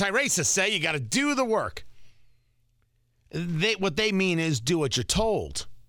racists say, you got to do the work. They, what they mean is do what you're told,